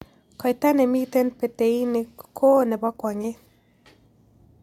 Koita ne miten peteini ko oo ne po kwong'et